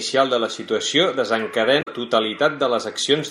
inicial de la situació desencadena la totalitat de les accions